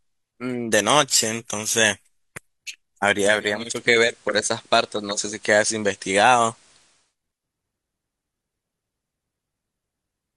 mm, de noche. Entonces, habría, habría mucho que ver por esas partes. No sé si quedas investigado.